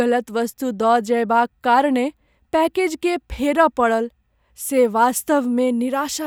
गलत वस्तु दऽ जयबाक कारणेँ पैकेजकेँ फेरय पड़ल से वास्तवमे निराशाजनक